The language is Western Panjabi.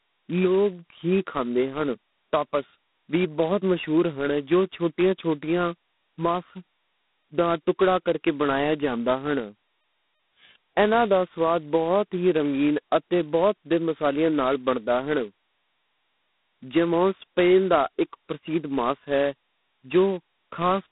تاپس وی بہت مشہور ہن، جو چھوٹیاں چھوٹیاں ماس دے ٹکڑے کرکے بنایا جاندا ہن۔ ایناں دا سواد بہت ہی مزےدار تے بہت دے مصالحیاں نال